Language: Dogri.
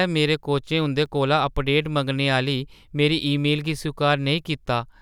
मेरे कोचें उंʼदे कोला अपडेट मंगने आह्‌ली मेरी ईमेल गी स्वीकार नेईं कीता